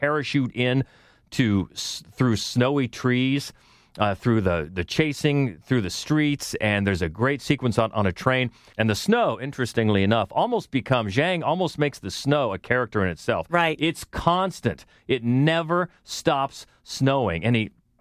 parachute in to through snowy trees. Uh, through the, the chasing, through the streets, and there's a great sequence on, on a train. And the snow, interestingly enough, almost becomes Zhang almost makes the snow a character in itself. Right. It's constant. It never stops snowing. And he